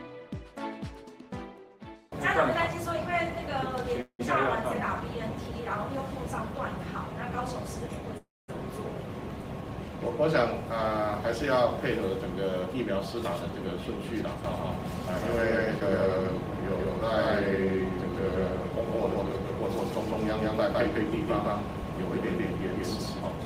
家长会担心说，因为那个联假完再打 B N T，然后又碰上断考，那高手是会怎？我想啊，还是要配合整个疫苗施打的这个顺序的啊啊，因为个有在整个供货的这个过程中央在配布地方有一点延迟啊，